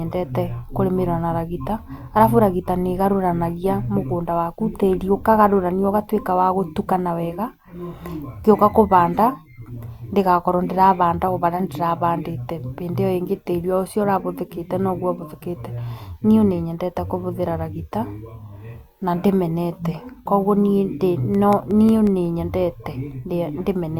nyendete kũrĩmĩra na ragita. Arabu ragita nĩ ĩgarũranagia mũgũnda waku tĩri ũkagarũraniuo ũgatuĩka wa gũtukana wega, ngĩũka kũbanda ndigakorwo ndĩrabanda o barĩa ndĩrabandĩte bĩndĩ ĩyo ĩngĩ tĩri ũcio ũrabũthĩkĩte noguo ũbũthĩkĩte. Niĩ nĩ nyendete kũbũthĩra ragita na ndimenete koguo niĩ nĩ nyendete ndimenete.